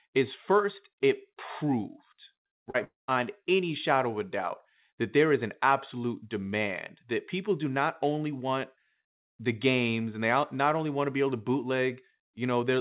is first it proved, right, beyond any shadow of a doubt, that there is an absolute demand that people do not only want the games and they not only want to be able to bootleg, you know, their